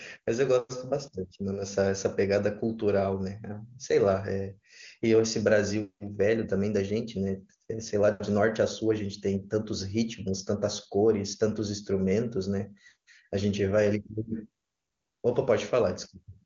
Mas eu gosto bastante, mano, essa, essa pegada cultural, né? Ah, Sei lá, é... e eu, esse Brasil velho também da gente, né? É, Sei lá, de norte a sul a gente tem tantos ritmos, tantas cores, tantos instrumentos, né? A gente vai ali... Opa, pode falar, desculpa.